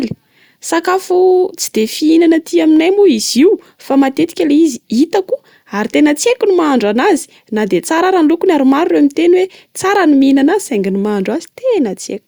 Sakafo tsy dia fiiahinana ety aminay moa izy io fa matetika le izy hitako ary tena tsy haiko ny mahandro anazy. Na dia tsara ary ny lokony, na dia maro ary ireo miteny hoe tsara ny mihinana azy saingy ny mahandro azy tena tsy aiko.